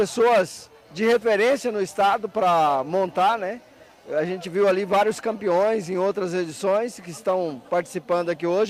pessoas de referência no estado para montar, né? A gente viu ali vários campeões em outras edições que estão participando aqui hoje,